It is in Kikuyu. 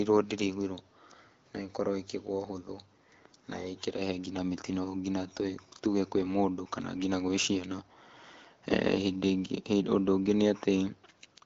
ndiro igũrũ no ĩkorwo ĩkĩgũa ũhũthũ na ĩkĩrehe nginya mĩtino tuge kwĩ mũndũ na nginya gwĩ ciana. Hĩndĩ ingĩ ũndũ ũngĩ nĩ atĩ